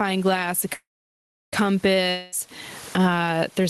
glass, a compass. Uh, there's